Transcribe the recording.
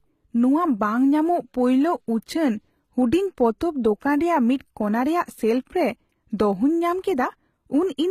ᱱᱚᱣᱟ ᱵᱟᱝ ᱧᱟᱢᱚᱜ ᱯᱳᱭᱞᱳ ᱩᱪᱷᱟᱹᱱ ᱦᱩᱰᱤᱧ ᱯᱚᱛᱚᱵ ᱫᱳᱠᱟᱱ ᱨᱮᱭᱟᱜ ᱢᱤᱫ ᱠᱚᱱᱟ ᱨᱮᱭᱟᱜ ᱥᱮᱞᱯᱷ ᱨᱮ ᱫᱚᱦᱚᱧ ᱧᱟᱢ ᱠᱮᱫᱟ ᱩᱱ ᱤᱧ